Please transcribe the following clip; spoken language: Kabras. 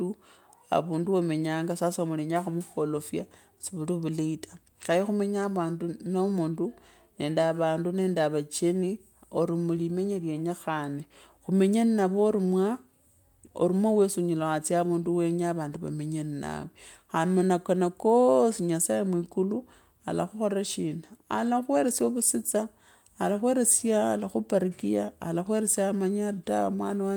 avinchi womevyanga sasa mulenyanga khumufolofya sili uvuleita, khaya khumenye vandu, noo mundu neende vandu nende avacheni ori mulimenya iyenyekhane, khumenye nnavio mwa ori mwawesi onyala watsya avundu wenya avandu vamenye mnawe, na khandi mukano koosi nyasaye mwikulu alakhukhora shina, alakhweresye ovuvusitsa, alakhweresya alakhubarikija, alakhweresya amanye ari taa mwanawanje